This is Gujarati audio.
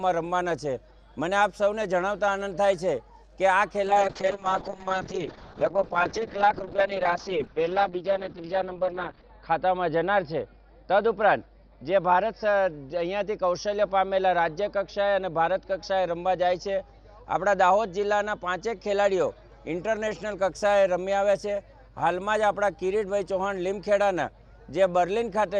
રમવાના છે મને આપ સૌને જણાવતા આનંદ થાય છે કે આ ખેલા ખેલ મહાકુંભમાંથી લગભગ પાંચેક લાખ રૂપિયાની રાશિ પહેલાં બીજા અને ત્રીજા નંબરના ખાતામાં જનાર છે તદુપરાંત જે ભારત અહીંયાથી કૌશલ્ય પામેલા રાજ્ય કક્ષાએ અને ભારત કક્ષાએ રમવા જાય છે આપણા દાહોદ જિલ્લાના પાંચેક ખેલાડીઓ ઇન્ટરનેશનલ કક્ષાએ રમી આવ્યા છે હાલમાં જ આપણા કિરીટભાઈ ચૌહાણ લીમખેડાના જે બર્લિન ખાતે